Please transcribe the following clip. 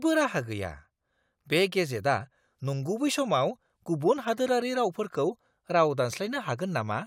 राहा गैया! बे गेजेटआ नंगुबै समाव गुबुन हादोरारि रावफोरखौ राव-दानस्लायनो हागोन नामा?